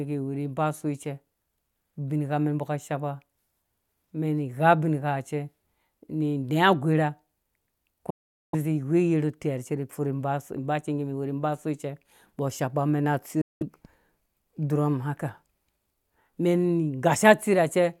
mɛn ki wurii mba soi cɛ bingha mɛn mbɔ ka shapa mɛn gha bingha cɛ ni idɛɛ agora kũ zĩ we uyɛrɛ teu ha mu furhe ba soi mba cɛ ngge mɛn wurhi mba soi cɛ mbɔ shapa mɛn atsir nu durun haka mɛn ni